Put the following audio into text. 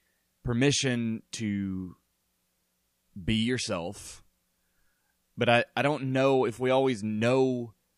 permission to be yourself but I, I don't know if we always know